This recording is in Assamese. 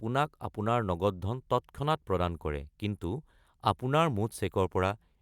আপোনাক আপোনাৰ নগদ ধন তৎক্ষণাত প্ৰদান কৰে, কিন্তু আপোনাৰ মুঠ চেকৰ পৰা